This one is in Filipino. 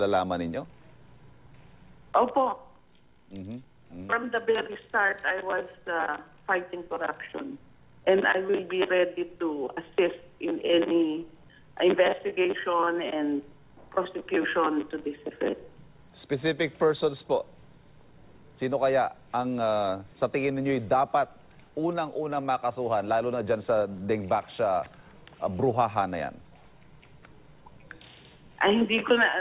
nalalaman ninyo? Opo. Mm -hmm. Mm -hmm. From the very start, I was uh, fighting corruption. And I will be ready to assist in any investigation and prosecution to this effect. Specific persons po, sino kaya ang uh, sa tingin ninyo dapat unang-unang makasuhan, lalo na dyan sa Dengbaksha uh, ah, bruhaha na yan? Ay, ah, hindi ko na,